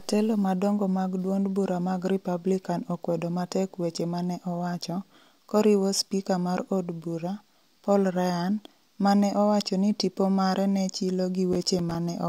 Atelo madongo mag duond bura mar Republican okwedo matek weche mane owacho, koriwo spika mar Od bura, Paul Ryan, mane owacho ni tipo mare ne chilo gi weche ma ne